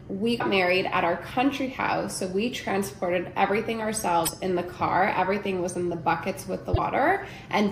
we got married at our country house, so we transported everything ourselves in the car. Everything was in the buckets with the water and